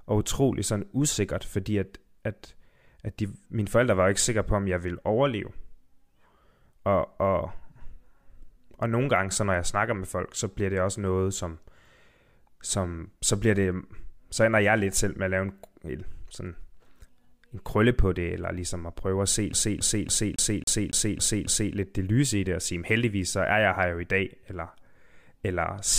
og utrolig sådan usikkert, fordi at at, at de, mine forældre var ikke sikre på, om jeg ville overleve. Og, og, og nogle gange, så når jeg snakker med folk, så bliver det også noget, som, som så bliver det, så ender jeg lidt selv med at lave en, sådan, en krølle på det, eller ligesom at prøve at se lidt det lyse i det, og sige, heldigvis så er jeg her jo i dag, eller, eller